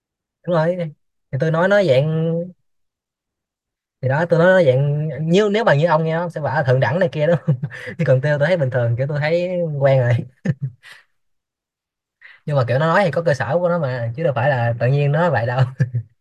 đúng rồi thì tôi nói nói dạng thì đó tôi nói nó dạng như nếu mà như ông nghe nó sẽ bảo là thượng đẳng này kia đó chứ còn tôi tôi thấy bình thường kiểu tôi thấy quen rồi nhưng mà kiểu nó nói thì có cơ sở của nó mà chứ đâu phải là tự nhiên nó nói vậy đâu